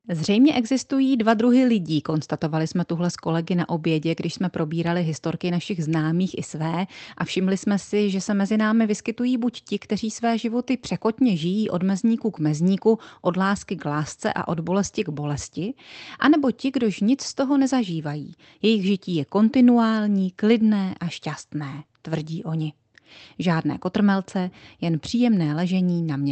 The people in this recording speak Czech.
Zřejmě existují dva druhy lidí, konstatovali jsme tuhle s kolegy na obědě, když jsme probírali historky našich známých i své a všimli jsme si, že se mezi námi vyskytují buď ti, kteří své životy překotně žijí od mezníku k mezníku, od lásky k lásce a od bolesti k bolesti, anebo ti, kdož nic z toho nezažívají. Jejich žití je kontinuální, klidné a šťastné, tvrdí oni. Žádné kotrmelce, jen příjemné ležení na